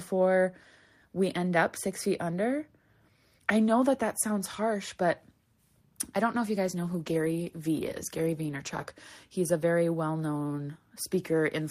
before we end up 6 feet under? I know that that sounds harsh, but I don't know if you guys know who Gary V is, Gary Vaynerchuk. He's a very well known speaker,